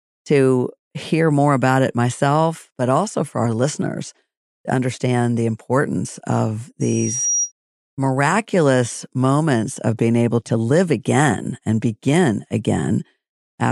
to hear more about it myself, but also for our listeners to understand the importance of these miraculous moments of being able to live again and begin again